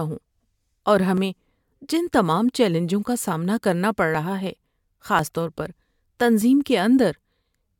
ہوں اور ہمیں جن تمام چیلنجوں کا سامنا کرنا پڑ رہا ہے، خاص طور پر تنظیم کے اندر،